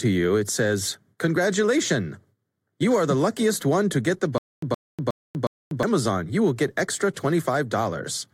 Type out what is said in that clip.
to you. It says, "Congratulations." You are the luckiest one to get the Amazon. You will get extra $25.